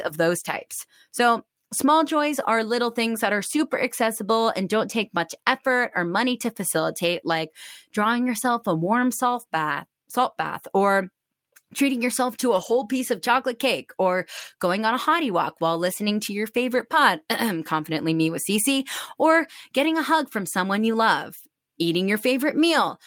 of those types. So, Small joys are little things that are super accessible and don't take much effort or money to facilitate, like drawing yourself a warm salt bath, salt bath, or treating yourself to a whole piece of chocolate cake or going on a hottie walk while listening to your favorite pod, confidently me with Cece, or getting a hug from someone you love, eating your favorite meal,